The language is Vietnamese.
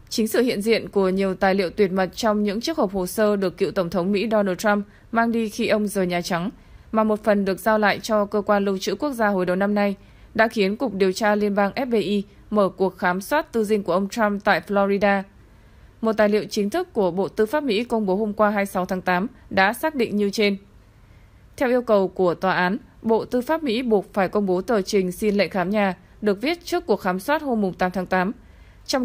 Chính sự hiện diện của nhiều tài liệu tuyệt mật trong những chiếc hộp hồ sơ được cựu Tổng thống Mỹ Donald Trump mang đi khi ông rời Nhà Trắng, mà một phần được giao lại cho Cơ quan Lưu trữ Quốc gia hồi đầu năm nay, đã khiến Cục Điều tra Liên bang FBI mở cuộc khám soát tư dinh của ông Trump tại Florida. Một tài liệu chính thức của Bộ Tư pháp Mỹ công bố hôm qua 26 tháng 8 đã xác định như trên. Theo yêu cầu của tòa án, Bộ Tư pháp Mỹ buộc phải công bố tờ trình xin lệnh khám nhà được viết trước cuộc khám soát hôm 8 tháng 8, trong